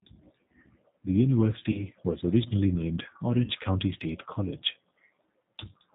The university was originally named Orange County State College.